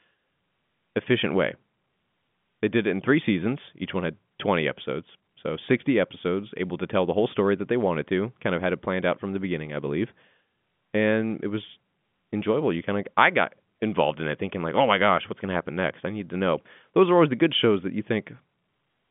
efficient way. They did it in three seasons. Each one had 20 episodes, so 60 episodes, able to tell the whole story that they wanted to. Kind of had it planned out from the beginning, I believe, and it was enjoyable. You kind of I got involved in it, thinking like, oh my gosh, what's going to happen next? I need to know. Those are always the good shows that you think